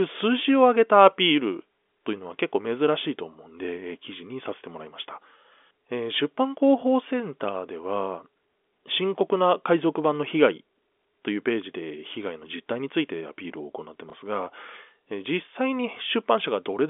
う数字を上げたアピールというのは結構珍しいと思うんで、えー、記事にさせてもらいました。えー、出版広報センターでは、深刻な海賊版の被害というページで被害の実態についてアピールを行ってますが、えー、実際に出版社がどれ